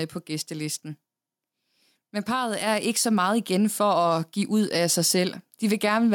på gæstelisten. Men parret er ikke så meget igen for at give ud af sig selv. De vil gerne